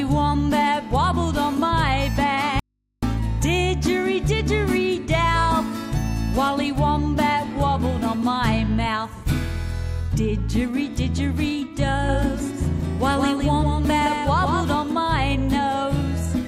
Wombat wobbled on my back. Didgery, Wally Wombat wobbled on my mouth. Didgery, didgery, Wally Wombat wobbled on my nose.